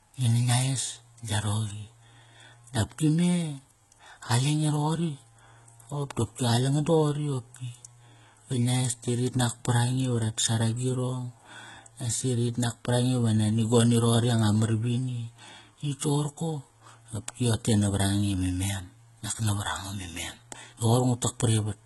ngi na es da gia roqi. Dop me, qalenge roqori qop dopki qale ngan doqori qopki. Ki ngia es di rit nak parange va ra tas ara agirong? Si rit nak parange va nani goni roqori anga mar vini. Natk toqorko opki roqote navarange me mem. Nak navaranga me mem i qoir ngu tak parivat.